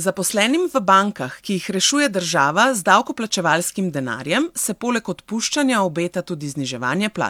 Zaposlenim v bankah, ki jih rešuje država z davkoplačevalskim denarjem, se poleg odpuščanja obeta tudi zniževanje